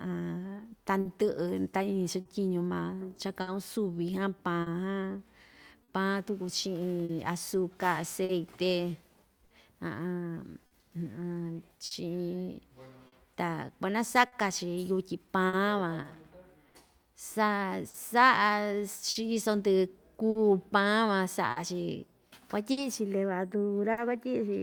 tandɨꞌɨ ta iin chatyiñu maa cha kaꞌan‑yo suvi paan paan tuku chiꞌin azuca aceite chiꞌin ta kuanasaka‑chi yutyi paan va sa saꞌa‑chi iso ndɨꞌɨ kuu paa‑van saꞌa‑chi kuatyiꞌ‑chi levadura kuatyiꞌi‑chi